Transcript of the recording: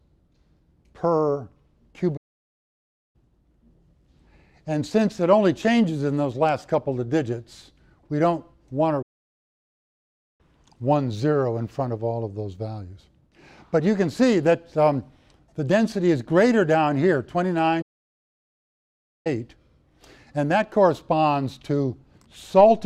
per cubic And since it only changes in those last couple of digits, we don't want to one zero in front of all of those values. But you can see that um, the density is greater down here, 29, 28. And that corresponds to salty